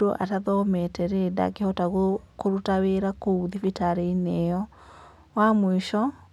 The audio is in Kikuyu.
atathomete-rĩ ndagihota gũ, kũruta wĩra kũu thibitarĩ-inĩ ĩyo. Wa mũico,